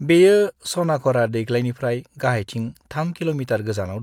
बेयो सनाघागरा दैग्लायनिफ्राय गाहायथिं 3 किल'मीटार गोजानाव